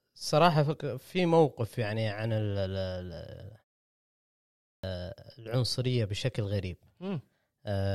صراحة في موقف يعني عن الـ الـ الـ آه، العنصرية بشكل غريب م.